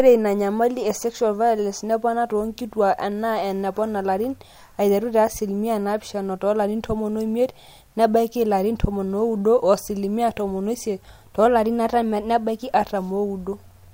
ore ina nyamali e sexual violence nepona toonkituaak enaa enepona ilarin, aiteru te asilimia naapishana toolarin tomon oimiet nebaiki ilarin tomon ooudo o asilimia tomon oisiet toolarin artam nebaiki artam ooudo